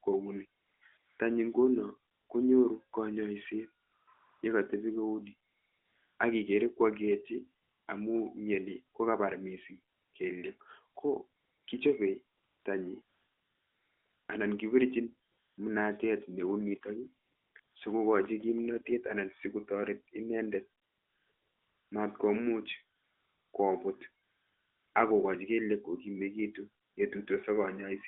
kouni. Tanyi nguno konyoru kanyoiset yekatepi kouni akikere kwaketi amu mieni ko kapar mising kelyek ko kichope tanyi anan kipirchin mnatet neu nitok sikokochi kimnotet anan sikotoret inendet matkomuch kobut akokochi kelyek kokimekitu, yetuitos ak kanyoiset